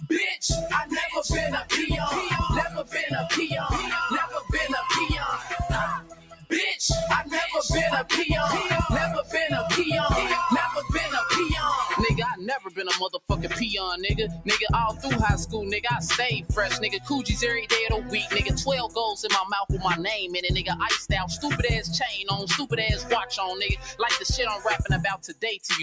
never been a motherfucking peon, nigga. Nigga, all through high school, nigga, I stayed fresh. Nigga, Coogis every day of the week. Nigga, 12 goals in my mouth with my name in it. Nigga, iced out, stupid ass chain on, stupid ass watch on, nigga. Like the shit I'm rapping about today to